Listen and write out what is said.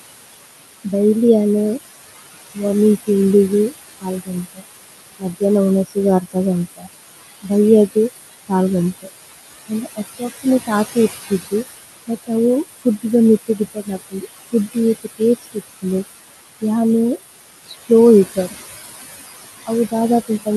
ദൈല്യ് അനു മോര്നിന്ഗ് ഥിന്ദി ഗു കാല് ഗന്തേ। മധ്യന ഉനസു ഗു അര്ഥ ഗന്തേ ബൈയ ഗു। കാല് ഗന്തേ പന്ന അപ്പ്രോക്സിമതേ ആഥേ ഇപ്പുജി। ബുത് അവു ഫൂദ്ദ മേഇഥു ദേപേന്ദ് അപു ഫൂദ്ദ। യേഇഥു തസ്തേ ഇപ്പുനു അനു സ്ലോവ് ഏഅതേര് അവു। ദാദ അപുന് പന്ന